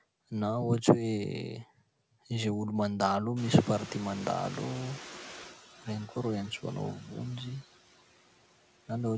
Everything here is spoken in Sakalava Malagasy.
na ohatsy hoe izay olo mandalo eo, misy partie mandalo regny koa rô iantsoanao vonjy, na laha